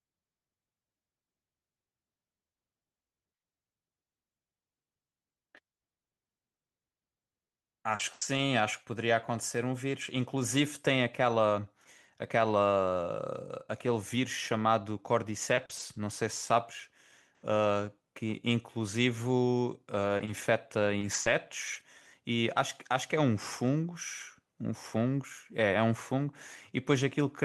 Acho que sim, acho que poderia acontecer um vírus. Inclusive tem aquela, aquela, aquele vírus chamado Cordyceps, não sei se sabes. ah, que inclusive ah, infecta insetos e acho, que- acho que é um fungos, um fungos, é, é um fungo, e depois aquilo